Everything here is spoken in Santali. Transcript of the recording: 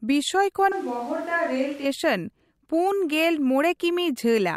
ᱵᱤᱥᱳᱭ ᱠᱷᱚᱱ ᱵᱚᱦᱚᱲᱫᱟ ᱨᱮᱞ ᱴᱮᱥᱚᱱ ᱯᱩᱱ ᱜᱮᱞ ᱢᱚᱲᱮ ᱠᱤᱢᱤ ᱡᱷᱟ.ᱞᱟ᱾